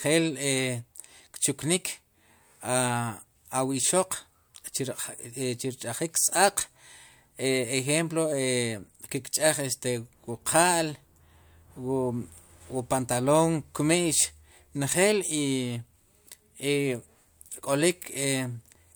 njel e kchuknik a wixoq chi chirch'ajik s-aaq por ejemplo e ki kch'aj wu qa'l wu wu pantaloon wu kmi'x njeel i k'olik